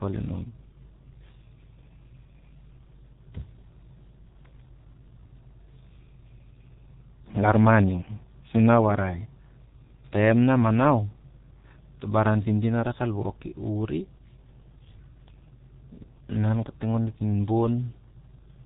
falinom lar maning sur na a warai, ep taim na manau, to baran tin tin a rak al wur i inan kating onep nen bun,